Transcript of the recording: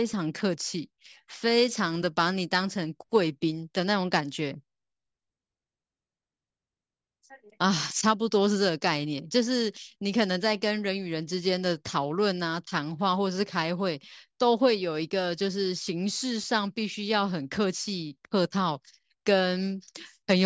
常客气，非常的把你当成贵宾的那种感觉？啊，差不多是这个概念，就是你可能在跟人与人之间的讨论啊、谈话或者是开会，都会有一个就是形式上必须要很客气、客套，跟很